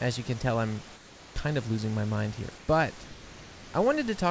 as you can tell, I'm kind of losing my mind here, but I wanted to talk